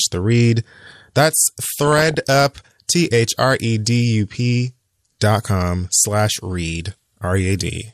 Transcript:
the read. That's thredup, T H R E D U P dot com slash read, R E A D,